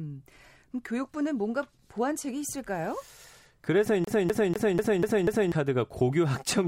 음. 그럼 교육부는 뭔가 보완책이 있을까요? 그래서 이제 카드가 고교